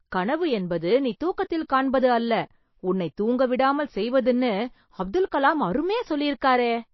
கனவு என்பது நீ தூக்கத்தில் காண்பது அல்ல, உன்னை தூங்கவிடாமல் செய்வதுன்னு அப்துல் கலாம் அருமையா சொல்லியிருக்காரே...